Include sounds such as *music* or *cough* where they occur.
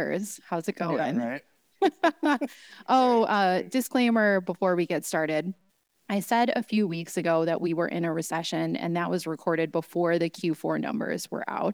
How's it going? Yeah, right. *laughs* oh, uh, disclaimer before we get started. I said a few weeks ago that we were in a recession, and that was recorded before the Q4 numbers were out.